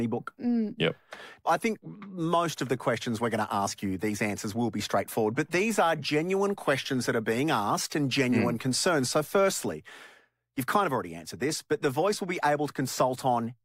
book. Mm. Yep. I think most of the questions we're going to ask you, these answers will be straightforward, but these are genuine questions that are being asked and genuine mm. concerns. So, firstly, you've kind of already answered this, but the voice will be able to consult on